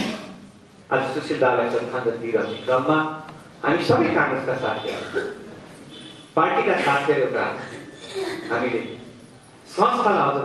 आज सुशील दालाई संस्थान दिइरहने क्रममा हामी सबै काङ्ग्रेसका साथीहरू पार्टीका साथीहरू एउटा हामीले संस्थालाई अझ